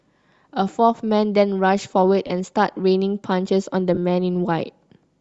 a fourth man then rushed forward and started raining punches on the man in white